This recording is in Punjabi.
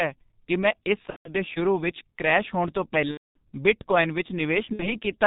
ਹੈ ਕਿ ਮੈਂ ਇਸ ਦੇ ਸ਼ੁਰੂ ਵਿੱਚ ਕ੍ਰੈਸ਼ ਹੋਣ ਤੋਂ ਪਹਿਲਾਂ ਬਿਟਕੋਆਇਨ ਵਿੱਚ ਨਿਵੇਸ਼ ਕੀਤਾ